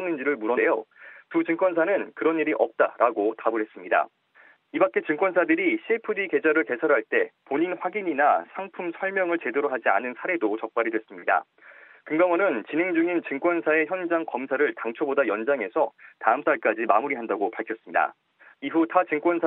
있었는지를 물었는데요. 두 증권사는 그런 일이 없다라고 답을 했습니다. 이 밖에 증권사들이 CFD 계좌를 개설할 때 본인 확인이나 상품 설명을 제대로 하지 않은 사례도 적발이 됐습니다. 금강원은 진행 중인 증권사의 현장 검사를 당초보다 연장해서 다음 달까지 마무리한다고 밝혔습니다. 이후 타 증권사로